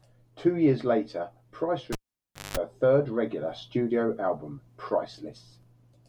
Two years later, Price her third regular studio album, "Priceless".